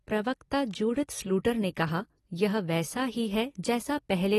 प्रवक्ता Judith Sluiter ने कहा यह वैसा ही है जैसा पहले